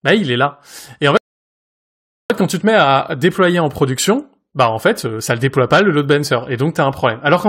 bah, il est là. Et en fait, quand tu te mets à déployer en production, bah en fait, euh, ça le déploie pas le load balancer, et donc tu as un problème. Alors qu'en